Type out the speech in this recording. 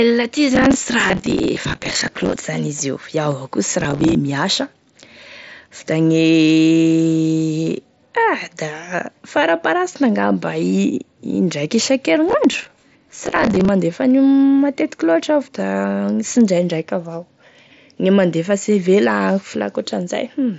ty zany sy raha de fampiasako lotry zany izy io sady iaho avao koa sy raha hoe miasa, fa da gne ah de gne faraparasiny angamba i indraiky isan-kerinandro sy raha de mandefa an'io matetiky lotry iaho fa da sy indraindraiky avao, gne mandefa CV la agny fa la ankoatran'izay oh